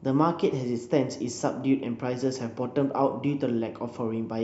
the market as it stands is subdued and prices have bottomed out due to the lack of foreign buyer